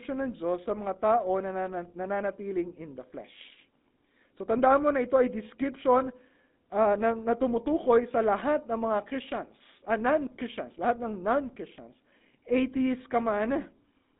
ng Diyos sa mga tao na nananatiling in the flesh. So tandaan mo na ito ay description uh, na, na tumutukoy sa lahat ng mga Christians, uh, non-Christians, lahat ng non-Christians, atheist ka man,